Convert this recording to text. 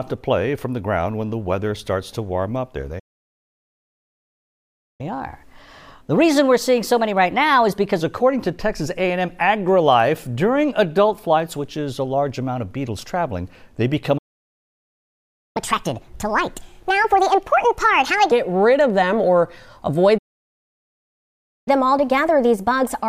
to play from the ground when the weather starts to warm up. There they are. The reason we're seeing so many right now is because according to Texas A&M AgriLife, during adult flights, which is a large amount of beetles traveling, they become attracted to light. Now, for the important part how to get rid of them or avoid them altogether. These bugs are